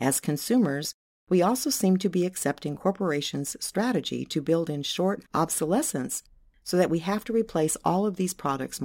As consumers, we also seem to be accepting corporations' strategy to build in short obsolescence so that we have to replace all of these products